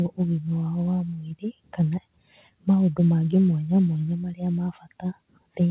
ũgima wao wa mwĩrĩ kana maũndũ mangĩ mwanya mwanya marĩa ma bata thĩiniĩ